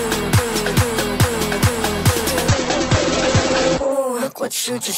Look what you just